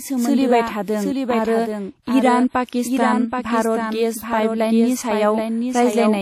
सोमोन्दोआ सोलिबाय थादों आरो इरान पाकिस्तान भारत गेस पाइपलाइननि सायाव रायज्लायनाया